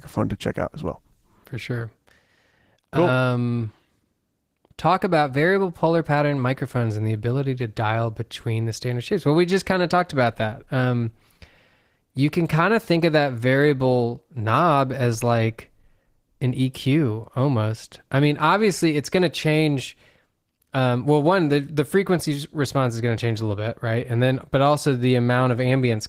microphone to check out as well. For sure. Cool. Um, talk about variable polar pattern microphones and the ability to dial between the standard shapes. Well, we just kind of talked about that. Um, you can kind of think of that variable knob as like an EQ almost. I mean, obviously, it's going to change. Um, well, one, the, the frequency response is going to change a little bit, right? And then, but also the amount of ambience